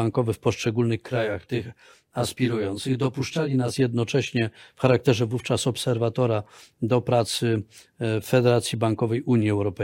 bankowy w poszczególnych krajach tych aspirujących. Dopuszczali nas jednocześnie w charakterze wówczas obserwatora do pracy Federacji Bankowej Unii Europejskiej,